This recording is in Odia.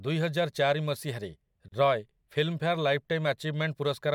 ଦୁଇହଜାରଚାରି ମସିହାରେ, Roy Filmfare lifetime achievement ପୁରସ୍କାର